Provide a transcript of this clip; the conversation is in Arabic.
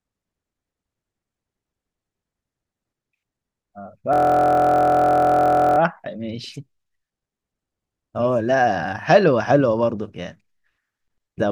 آه، صح ماشي اه لا حلوة حلوة برضك يعني طب